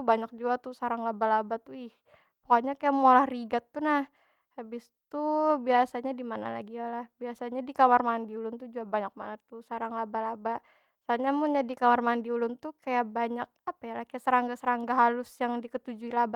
banyak jua tu sarang laba- laba tu ih. kaya meolah rigat tu nah. Habis tu, biasanya dimana lagi yo lah? Biasanya di kamar mandi ulun tu jua banyak banar tu sarang laba- laba. Soalnya munnya di kamar mandi ulun tu, kaya banyak apa yo lah? Kaya serangga- serangga halus yang diketujui laba-